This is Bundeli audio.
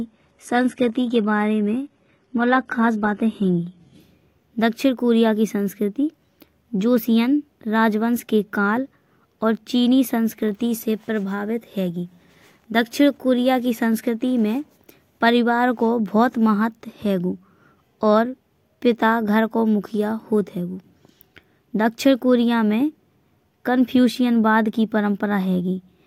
संस्कृति के बारे में मुख्य खास बात है। दक्षिण कोरिया की संस्कृति जोसियन राजवंश के काल और चीनी संस्कृति से प्रभावित है। दक्षिण कोरिया की संस्कृति में परिवार को बहुत महत्व है और पिता घर को मुखिया होते हैं। दक्षिण कोरिया में कन्फ्यूशियसवाद की परंपरा है।